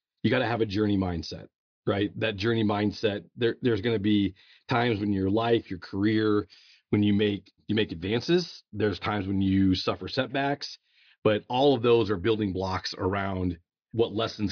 you got to have a journey mindset right that journey mindset there, there's going to be times when your life your career when you make you make advances there's times when you suffer setbacks but all of those are building blocks around what lessons